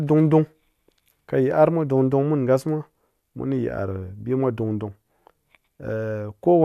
dung dung kɨ yit'ar mwa dung dung mun ngas mwa mun kɨ yit'ar bi mwa dung dung, kowane